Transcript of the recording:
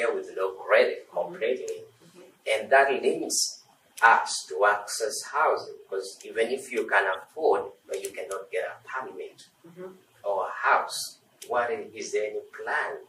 here with no credit completely. Mm-hmm and that limits us to access housing because even if you can afford, but you cannot get a permit mm -hmm. or a house, what is, is there any plan